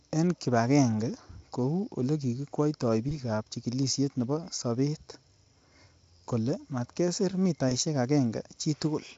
eng kibagenge kou olekinwoitoi bik ab chikilishet nebo sabet kole matkesir mitaishek agenge chitugul.